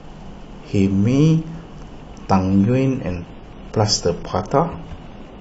Hae Mee Tang Yuen and Plaster Prata